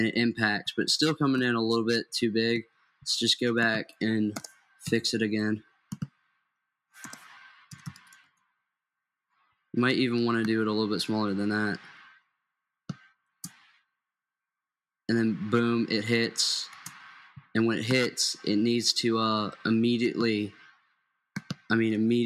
and it impacts, but still coming in a little bit too big. Let's just go back and fix it again. You might even want to do it a little bit smaller than that. And then boom, it hits. And when it hits, it needs to uh, immediately, I mean